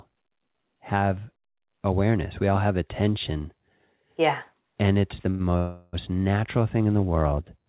have awareness we all have attention yeah and it's the most natural thing in the world